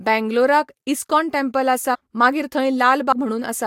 बेंग्लोराक ISKCON temple आसा, मागीर थंय लाल म्हणून आसा.